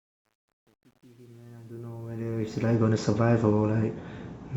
ya so pity him man I don't know whether he's like gonna survive or like